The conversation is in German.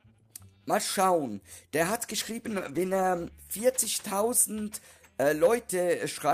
Mal schauen. Der hat geschrieben, wenn ähm, er 40.000 äh, Leute